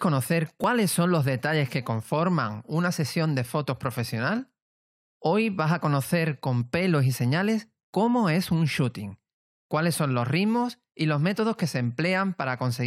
conocer cuáles son los detalles que conforman una sesión de fotos profesional? Hoy vas a conocer con pelos y señales cómo es un shooting, cuáles son los ritmos y los métodos que se emplean para